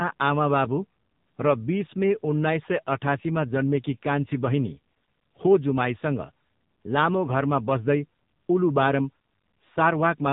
आमाबाबु र बिस मे, उन्नाइस सय अठासीमा जन्मेकी कान्छी बहिनी खो जुमाईसँग लामो घरमा बस्दै उलु बारम, सारवाकमा